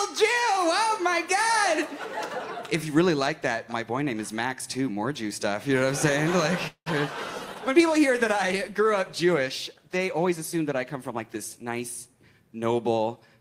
Jew! Oh my God! If you really like that, my boy name is Max too, more Jew stuff. You know what I'm saying? Like, when people hear that I grew up Jewish, they always assume that I come from like this nice, noble,